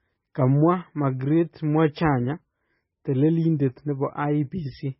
kamwaa Margret Mwachanya teleliindet nebo IEBC .